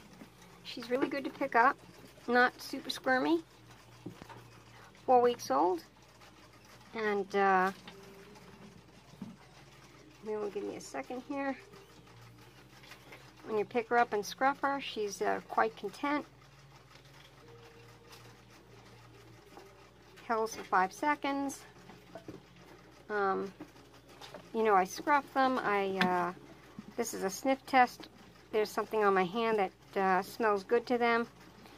she's really good to pick up. Not super squirmy. Four weeks old. And uh, maybe will give me a second here. When you pick her up and scruff her, she's uh, quite content. tells for five seconds. Um, you know, I scruff them, I uh, this is a sniff test. There's something on my hand that uh, smells good to them.